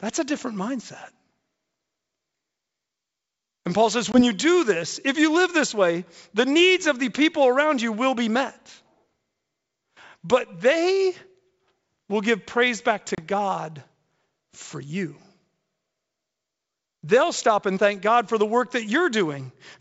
That's a different mindset. And Paul says, when you do this, if you live this way, the needs of the people around you will be met. But they will give praise back to God for you. They'll stop and thank God for the work that you're doing,